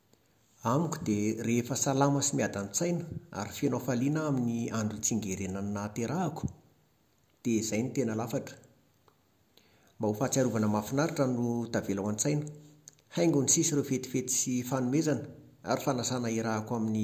Amiko dia rehefa salama sy miadan-tsaina ary feno hafaliana aho amin'ny andro itsingerenan'ny nahaterahako, dia izay no tena lafatra. Mba ho fahatsiarovana mahafinaritra no ho tavela ao an-tsaina. Haingony sisa ireo fetifety sy fanomezana, ary fanasana iarahako amin'ny